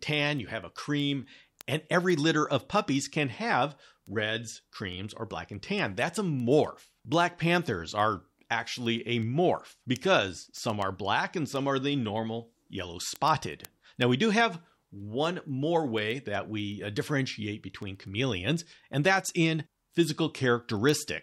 tan, you have a cream, and every litter of puppies can have reds, creams, or black and tan. That's a morph. Black Panthers are actually a morph because some are black and some are the normal yellow spotted. Now, we do have one more way that we uh, differentiate between chameleons, and that's in physical characteristics.